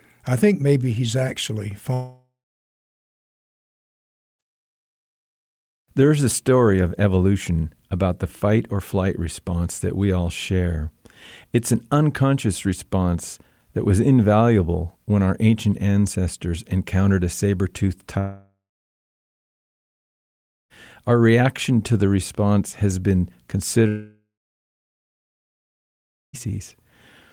I think maybe he's actually, finally, There's a story of evolution about the fight or flight response that we all share. It's an unconscious response that was invaluable when our ancient ancestors encountered a saber toothed tiger Our reaction to the response has been considered species.